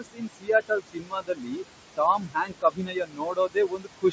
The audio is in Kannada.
ಇನ್ ಸಿಯಾಟಲ್ ಸಿನ್ಮಾದಲ್ಲಿ ಟಾಮ್ ಹ್ಯಾಂಕ್ ಅಭಿನಯ ನೋಡೋದೇ ಒಂದ್